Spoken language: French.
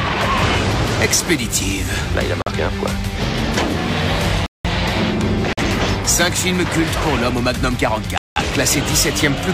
expéditives. Là, il a marqué un point. Cinq films cultes pour l'homme au Magnum 44, classé 17e plus